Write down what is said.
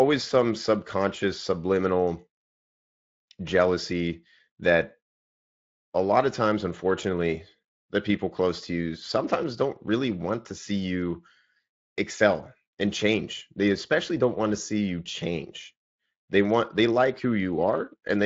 always some subconscious, subliminal jealousy that a lot of times, unfortunately, the people close to you sometimes don't really want to see you excel and change. They especially don't want to see you change. They want they like who you are and they